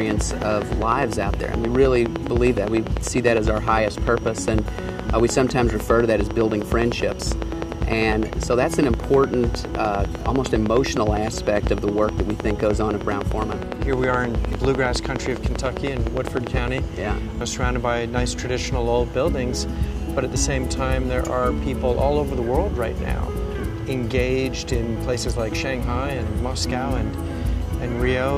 of lives out there. And we really believe that. We see that as our highest purpose, and uh, we sometimes refer to that as building friendships. And so that's an important, uh, almost emotional aspect of the work that we think goes on at Brown-Forman. Here we are in the bluegrass country of Kentucky in Woodford County. Yeah. surrounded by nice traditional old buildings, but at the same time, there are people all over the world right now engaged in places like Shanghai and Moscow and, and Rio